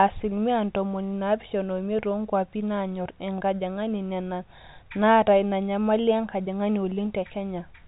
asilimia ntomoni naapishana oimiet toonkuapi naanyor enkajang'ani nena naata ina nyamali enkajang'ani oleng te kenya